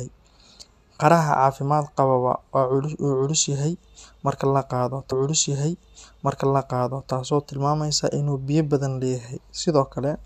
Qaraha caafimaad qaba wuu culus yahay marka la qaado, taasoo tilmaamaysa in uu biyo badan leeyahay. Sidoo kale,